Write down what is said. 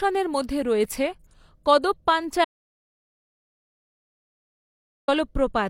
মধ্যে রয়েছে কদপ্পাঞ্চাল জলপ্রপাত।